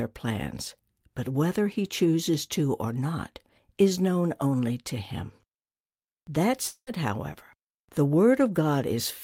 plans, but whether He chooses to or not is known only to Him. That said, however, the Word of God is